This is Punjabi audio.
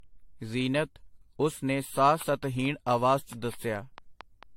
ਜ਼ੀਨਤ, ਉਸ ਨੇ ਸਾਹ ਸਤਹੀਣ ਆਵਾਜ਼ 'ਚ ਦੱਸਿਆ.